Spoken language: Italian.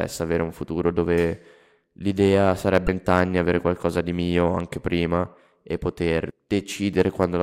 interessa avere un futuro dove l'idea sarebbe 30 anni avere qualcosa di mio anche prima e poter decidere quando